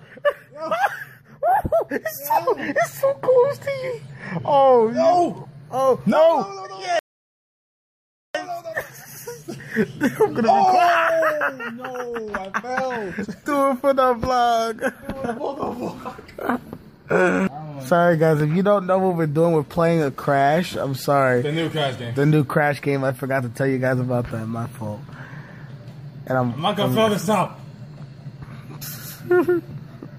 No it's, so, it's so close to you. Oh, no. Oh, no. No, no, no, yes. no, no, no. I'm gonna oh, be no, I fell. Do it for the vlog. For the vlog. sorry guys, if you don't know what we're doing, we're playing a Crash. I'm sorry. The new Crash game. The new Crash game. I forgot to tell you guys about that. My fault. And I'm. I'm not gonna i fill this out.